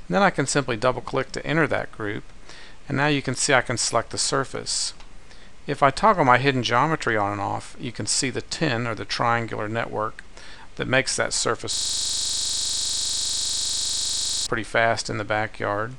then I can simply double click to enter that group. And now you can see I can select the surface. If I toggle my hidden geometry on and off, you can see the tin or the triangular network that makes that surface pretty fast in the backyard